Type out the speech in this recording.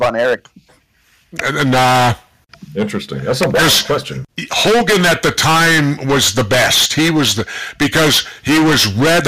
Von Erich. Uh, nah, Interesting. That's a wild question. Hogan at the time was the best. He was the because he was red